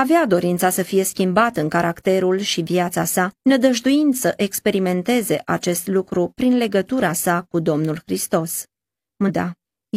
Avea dorința să fie schimbat în caracterul și viața sa, nădăjduind să experimenteze acest lucru prin legătura sa cu Domnul Hristos. Iuda.